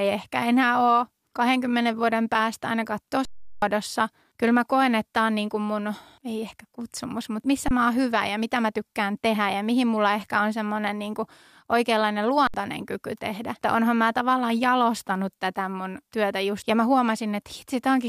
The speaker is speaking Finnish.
ei ehkä enää ole 20 vuoden päästä ainakaan tuossa muodossa. Kyllä mä koen, että tämä on niin kuin mun, ei ehkä kutsumus, mutta missä mä oon hyvä ja mitä mä tykkään tehdä ja mihin mulla ehkä on semmoinen niin kuin oikeanlainen luontainen kyky tehdä. Että onhan mä tavallaan jalostanut tätä mun työtä just. Ja mä huomasin, että hitsi, tämä onkin